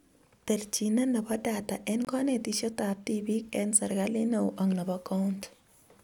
Terjinet nebo data eng konetishetab tibiik eng serikalit neo ak nebo county